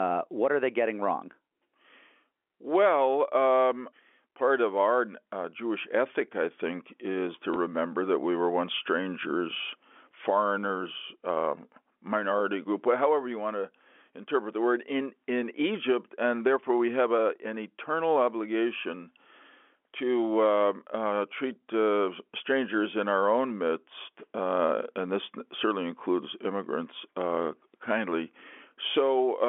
Uh, what are they getting wrong? Well, um, part of our uh, Jewish ethic, I think, is to remember that we were once strangers, foreigners, um, minority group, however you want to interpret the word in in Egypt, and therefore we have a, an eternal obligation to uh, uh, treat uh, strangers in our own midst, uh, and this certainly includes immigrants, uh, kindly. So,